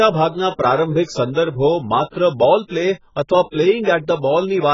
મોટાભાગના પ્રારંભિક સંદર્ભો માત્ર 'બૉલ પ્લે' અથવા 'પ્લેઇંગ એટ ધ બૉલ' ની